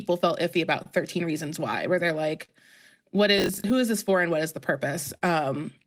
people felt iffy about 13 Reasons Why, where they're like, what is, who is this for and what is the purpose um,